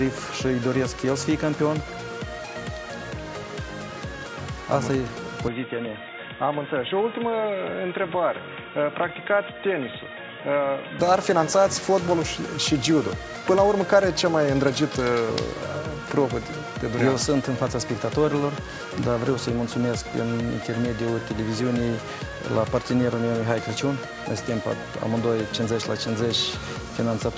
șerif și îi doresc el să fie campion. Asta e poziția mea. Am înțeles. Și o ultimă uh, întrebare. Practicați tenisul, dar finanțați fotbalul și judo. Până la urmă, care e cea mai îndrăgită profă de durere. Eu sunt în fața spectatorilor, dar vreau să-i mulțumesc în intermediul televiziunii la partenerul meu Mihai Crăciun. Suntem amândoi 50 la 50 finanțatori